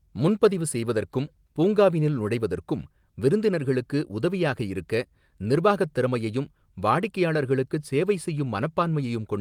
முன்பதிவு செய்வதற்கும், பூங்காவினுள் நுழைவதற்கும் விருந்தினர்களுக்கு உதவியாக இருக்க, நிர்வாகத் திறமையையும் வாடிக்கையாளர்களுக்குச் சேவை செய்யும் மனப்பான்மையையும்